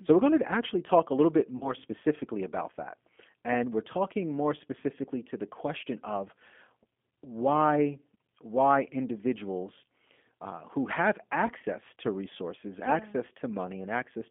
So we're going to actually talk a little bit more specifically about that, and we're talking more specifically to the question of why why individuals uh, who have access to resources, yeah. access to money, and access